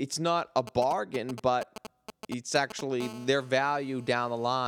it's not a bargain, but it's actually their value down the line